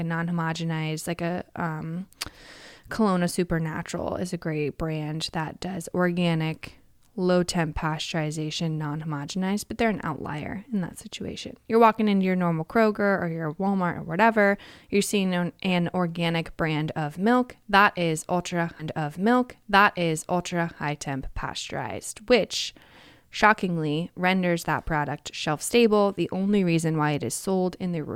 a non homogenized, like a, um, Kalona SuperNatural is a great brand that does organic, low temp pasteurization, non homogenized, but they're an outlier in that situation. You're walking into your normal Kroger or your Walmart or whatever, you're seeing an, an organic brand of milk that is ultra high temp pasteurized, which shockingly renders that product shelf stable. The only reason why it is sold in the